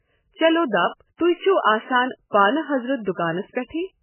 چلو دپ تُہۍ چھُ آسَان پانہٕ حضرت دُکانَس پٮ۪ٹھٕے۔